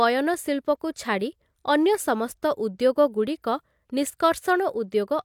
ବୟନ ଶିଳ୍ପକୁ ଛାଡ଼ି ଅନ୍ୟ ସମସ୍ତ ଉଦ୍ୟୋଗଗୁଡ଼ିକ ନିଷ୍କର୍ସଣ ଉଦ୍ୟୋଗ